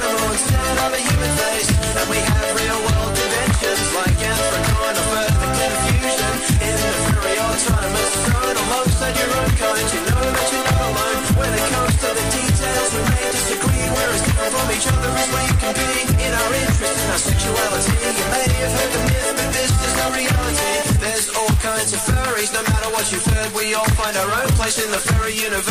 into furries No matter what you've heard We all find our own place in the furry universe